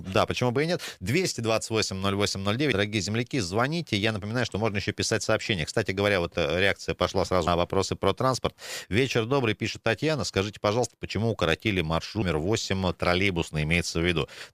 да, почему бы и нет. 228-08-09, дорогие земляки, звоните. Я напоминаю, что можно еще писать сообщения. Кстати говоря, вот э, реакция пошла сразу на вопросы про транспорт. Вечер добрый, пишет Татьяна. Скажите, пожалуйста, почему укоротили маршрут номер 8 э, троллейбусный, имеется в виду?